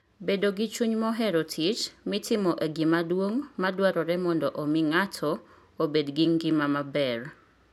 Bedo gi chuny mohero tich mitimo e gima duong' madwarore mondo omi ng'ato obed gi ngima maber.